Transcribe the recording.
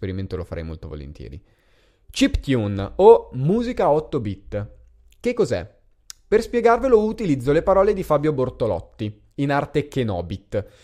esperimento lo farei molto volentieri. Chiptune o musica 8 bit. Che cos'è? Per spiegarvelo utilizzo le parole di Fabio Bortolotti, in arte Kenobit,